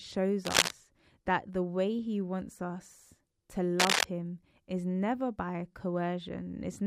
shows us that the way He wants us to love Him is never by coercion, it's